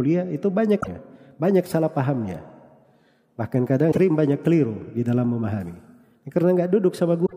kuliah itu banyak banyak salah pahamnya. Bahkan kadang sering banyak keliru di dalam memahami. Karena nggak duduk sama